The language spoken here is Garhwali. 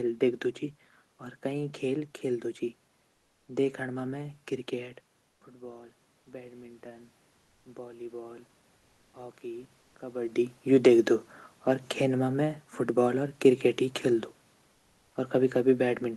दिखूदू च और कई खेल खिलदू च देखण मा मि cricket ball badminton volleyball hockey kabaddi यू दिखदू अर खिन मा मै फुटबाल और क्रिकेट ही खिलदू और कभी कभी बैडमिंटन